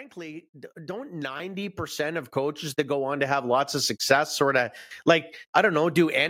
frankly don't 90% of coaches that go on to have lots of success sort of like i don't know do any